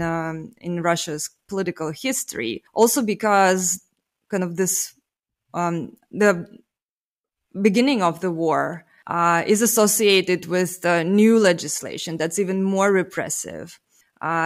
um, in Russia's political history. Also because kind of this um, the beginning of the war uh, is associated with the new legislation that's even more repressive. Uh,